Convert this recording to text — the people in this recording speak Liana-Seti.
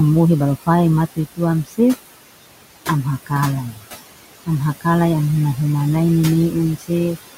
muhe baru fay mati tuam sef am hakalay, am hakalay yam huna humanaini meun sef,